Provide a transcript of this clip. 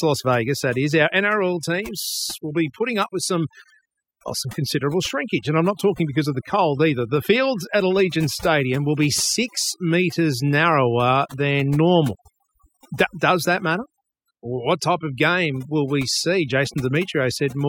Las Vegas, that is, our NRL teams will be putting up with some well, some considerable shrinkage. And I'm not talking because of the cold either. The fields at Allegiant Stadium will be six metres narrower than normal. D- does that matter? What type of game will we see? Jason Demetriou said